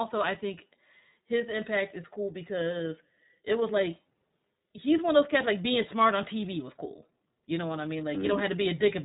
also, I think his impact is cool because it was like he's one of those cats like being smart on TV was cool. You know what I mean? Like mm-hmm. you don't mm-hmm. have to be a dick